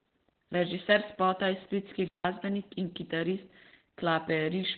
Režiser spota je splitski glasbenik in kitarist klape